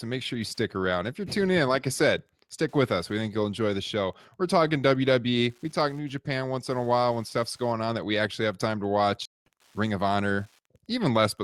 So make sure you stick around. If you're tuning in, like I said, stick with us. We think you'll enjoy the show. We're talking WWE. We talk New Japan once in a while when stuff's going on that we actually have time to watch. Ring of Honor, even less, but